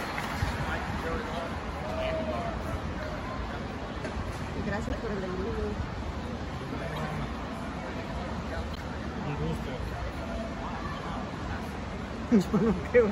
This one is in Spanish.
tipo, não deu